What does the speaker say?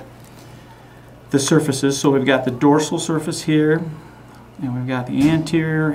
the surfaces. So we've got the dorsal surface here, and we've got the anterior